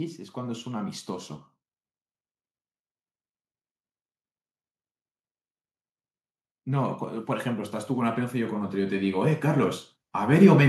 es cuando es un amistoso. No, cu- por ejemplo, estás tú con una peonza y yo con otro. Yo te digo, eh, Carlos, ¿Averi o